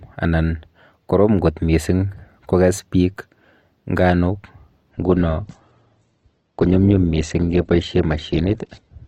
anan korom kot mising kokes biik nganok nguno konyumnyum mising keboishe mashinit